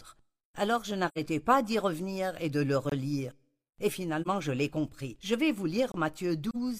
Alors je n'arrêtais pas d'y revenir et de le relire. Et finalement, je l'ai compris. Je vais vous lire Matthieu 12,